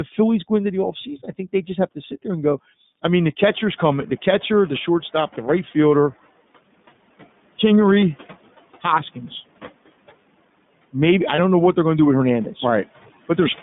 the Phillies go into the offseason, I think they just have to sit there and go. I mean, the catcher's coming, the catcher, the shortstop, the right fielder, Kingery, Hoskins. Maybe I don't know what they're going to do with Hernandez. Right. But there's